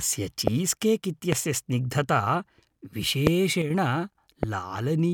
अस्य चीस्केक् इत्यस्य स्निग्धता विशेषेण लालनीयम्